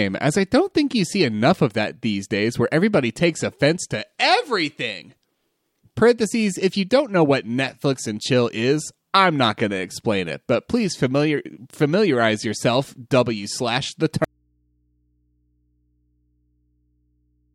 as I don't think you see enough of that these days where everybody takes offense to everything. Parentheses, if you don't know what Netflix and chill is, I'm not going to explain it, but please familiar, familiarize yourself, W slash the term.